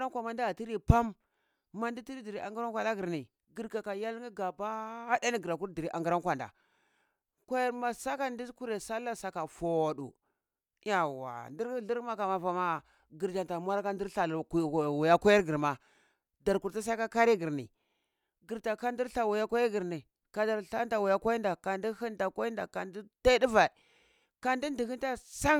kwa ma da tiri pam mandi tiri diri angra kwa lagri ni gir ka ya l nye gaba daya gra kwa ɗiri angra kwanda koyar ma sakar di kurei salla saka foɗu yauwa durdirla ki fama girta mur akan nzir thakir wuya koyargirma darkurta siya kari girni girta kan di tha wuye koi girni gadar thante wuya koinda kandi hinta koinda kandi tay divei kandi dignta san